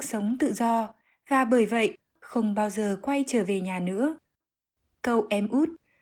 sống tự do và bởi vậy không bao giờ quay trở về nhà nữa cậu em út